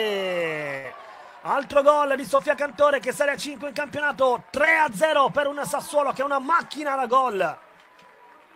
Cantore! Altro gol di Sofia Cantore che sale a 5 in campionato. 3-0 per un Sassuolo che è una macchina da gol.